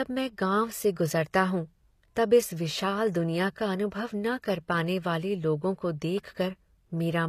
मैं गाँव से गुजरता हूँ, तब इस विशाल दुनियाँ का अनुभव न कर पाने वाले लोगों को देख कर मेरा